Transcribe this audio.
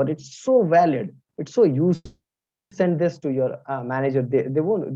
but it's so valid it's so useful send this to your uh, manager they, they won't